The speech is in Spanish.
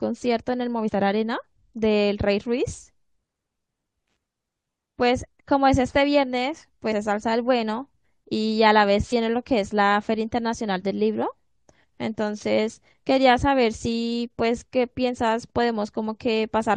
concierto en el Movistar Arena del Rey Ruiz. Pues como es este viernes, pues es Salsa del Bueno y a la vez se viene lo que es la Feria Internacional del Libro. Entonces quería saber si, pues, ¿qué piensas? Podemos como que pasar